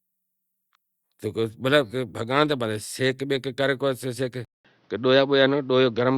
کہ بھائی شیرے رے چکر